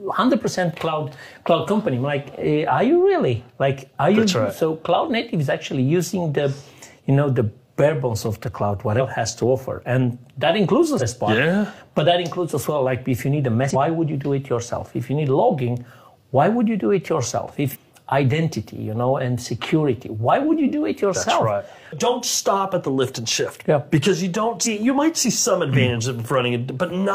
100% cloud cloud company. I'm like, eh, are you really? Like, are you? Right. So cloud native is actually using the, you know, the bare bones of the cloud, whatever has to offer. And that includes the part. Yeah. But that includes as well, like if you need a why would you do it yourself? If you need logging, why would you do it yourself? If identity, you know, and security. Why would you do it yourself? That's right. Don't stop at the lift and shift. Yeah. Because you don't see, you might see some mm-hmm. advantage of running it, but not